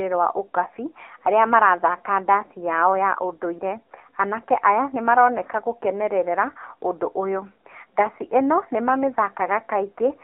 rwa ũkabi arĩa marathaka ndaci yao ya ũndũire, anake aya nĩ maroneka gũkenerera ũndũ ũyũ. Ndaci ĩno nĩ mamĩthakaga kaingĩ